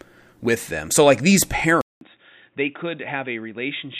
with them. So, like these parents, they could have a relationship